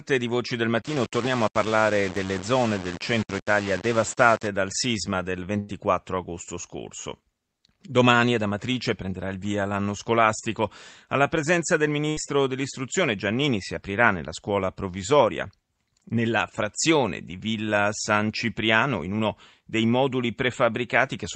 di Voci del Mattino torniamo a parlare delle zone del centro Italia devastate dal sisma del 24 agosto scorso. Domani ad Amatrice prenderà il via l'anno scolastico. Alla presenza del ministro dell'istruzione Giannini si aprirà nella scuola provvisoria nella frazione di Villa San Cipriano, in uno dei moduli prefabbricati che